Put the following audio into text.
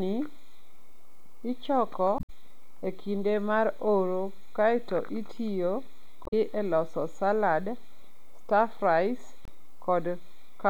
ichoko e kinde mar oro kae to itiyo e loso salads, stir-fries, kod